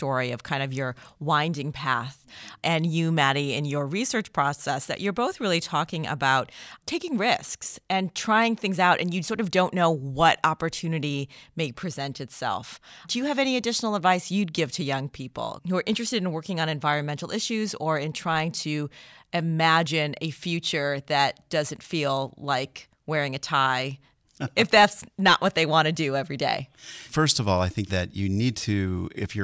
story of kind of your winding path, and you, Maddie, in your research process, that you're both really talking about taking risks and trying things out, and you sort of don't know what opportunity may present itself. Do you have any additional advice you'd give to young people who are interested in working on environmental issues or in trying to imagine a future that doesn't feel like wearing a tie if that's not what they want to do every day? First of all, I think that you need to, if you're